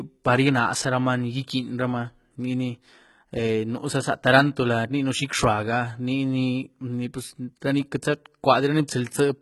par gyienaz zaramaa ni gyíequïeramaa, ni-ni, nuza za tarantula, ní rniën zic´xuag, ni-ni ra ni queityza rcuadiraní xihlzë